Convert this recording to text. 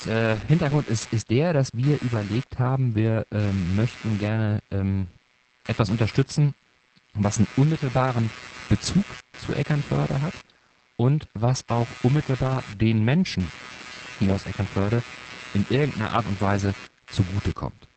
äh, Hintergrund ist, ist der, dass wir überlegt haben, wir ähm, möchten gerne ähm, etwas unterstützen, was einen unmittelbaren Bezug zu Eckernförde hat und was auch unmittelbar den Menschen hier aus Eckernförde in irgendeiner Art und Weise zugutekommt.